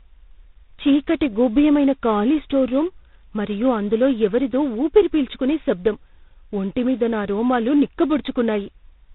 చీకటి గూభ్యమైన ఖాళీ స్టోర్ రూమ్ మరియు అందులో ఎవరిదో ఊపిరి పీల్చుకునే శబ్దం, ఒంటిమీద నా రోమాలు నిక్కపొడుచుకున్నాయి.